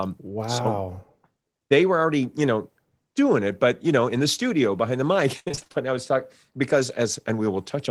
wow. So they were already, you know, doing it, but you know, in the studio behind the mic. is when I was talking because as, and we will touch